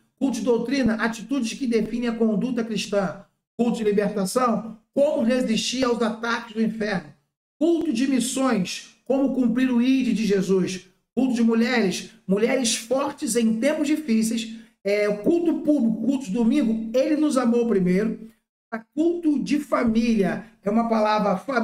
culto de doutrina, atitudes que definem a conduta cristã, culto de libertação, como resistir aos ataques do inferno, Culto de missões, como cumprir o ID de Jesus. Culto de mulheres, mulheres fortes em tempos difíceis. É, culto público, culto de domingo, ele nos amou primeiro. A tá, culto de família é uma palavra